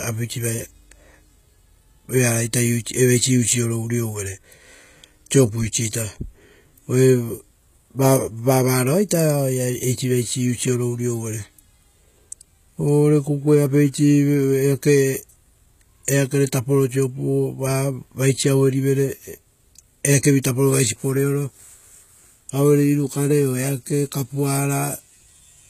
apeisi evaisi iusi oro uriou vere, sopuisi ita. Oire va varoita eva oaia eisi vaisi iusi oro uriou vere vore kukue apeisi, eake, eakere tapo sopuu, vaisi aue rivere eakevi tapo vaisi pureoro, auere irukare o eake, kapuara,